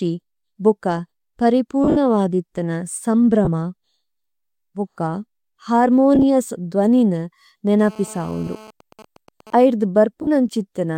ബുക്ക പരിപുനവദിത്തന് സമ്ബ്രമ, ബുക്ക ഹര്മോനിഓഉസ് ദ്വനിന നിനപിസവന്ദു। അയര്ദ് ബര്പുനന്ഛിത്തന